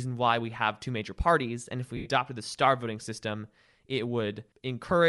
reason why we have two major parties. And if we adopted the star voting system, it would encourage